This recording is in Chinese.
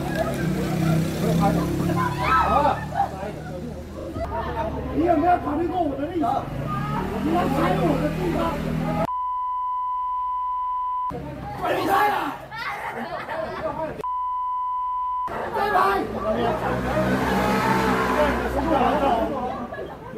啊！你有没有考虑过我的立场？你要拍我的地方。滚开！拜拜。讲的不